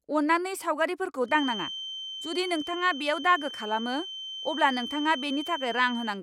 अन्नानै सावगारिफोरखौ दांनाङा। जुदि नोंथाङा बेयाव दागो खालामो, अब्ला नोंथाङा बेनि थाखाय रां होनांगोन।